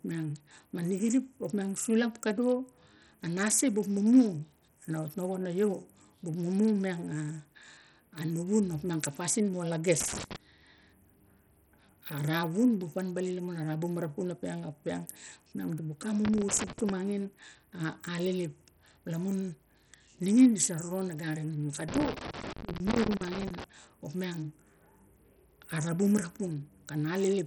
opiang ma nixirip opiang sulap kado anase buk mumu na toxon na io mumu miang a nu wun opiang a pasin moxo lages a ra wun pu pan baling lamun ara bumara pun opiang opiang kibu ku muu sup timangin a alelep lamun ningin disa ron agarin ma xa do di buk mu rumangin opmiang ara ba marapun kana alelep